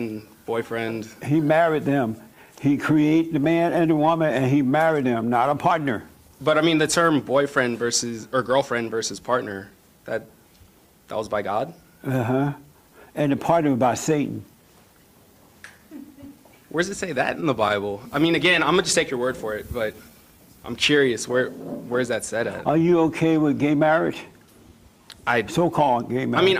boyfriend. He married them. He created the man and the woman, and he married them, not a partner. But I mean, the term boyfriend versus or girlfriend versus partner that that was by God. Uh huh. And the partner by Satan. Where does it say that in the Bible? I mean, again, I'm gonna just take your word for it, but I'm curious. Where where's that said at? Are you okay with gay marriage? I so-called gay marriage. I mean,